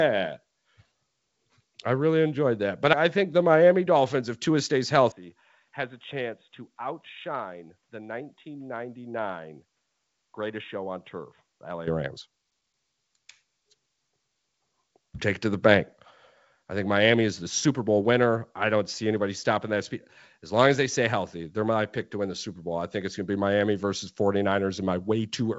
that. I really enjoyed that. But I think the Miami Dolphins, if Tua stays healthy, has a chance to outshine the 1999 greatest show on turf, the LA Rams. Take it to the bank. I think Miami is the Super Bowl winner. I don't see anybody stopping that speed. As long as they stay healthy, they're my pick to win the Super Bowl. I think it's going to be Miami versus 49ers in my way too